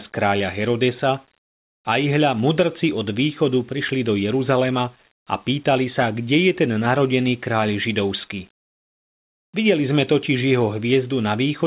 kráľa Herodesa, a ihľa mudrci od východu prišli do Jeruzalema a pýtali sa, kde je ten narodený kráľ židovský. Videli sme totiž jeho hviezdu na východe